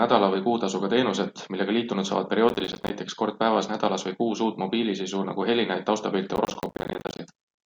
nädala- või kuutasuga teenused, millega liitunud saavad perioodiliselt, näiteks kord päevas, nädalas või kuus uut mobiilisisu nagu helinaid, taustapilte, horoskoope jne.